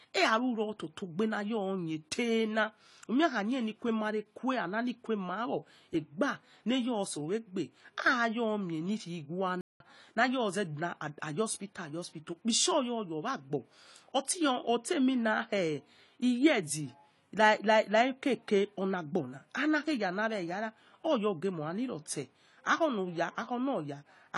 Iya rukho toto gbe na yo khe tena aukhe likpe mare que anani quama or wo egba aiyomelirighe ayo hospital ayo hospital okpis hai oyo wagbo orsemino iyear na keke. Olaghe yona yare, akholoya